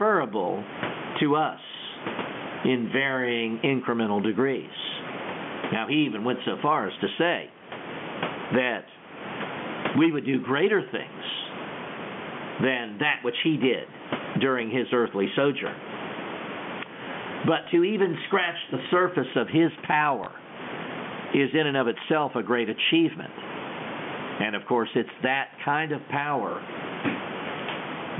to us in varying incremental degrees. Now, he even went so far as to say that we would do greater things than that which he did during his earthly sojourn. But to even scratch the surface of his power is in and of itself a great achievement. And of course, it's that kind of power